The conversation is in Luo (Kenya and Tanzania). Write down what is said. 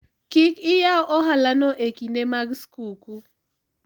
kik iyaw ohala no e kinde mag skuku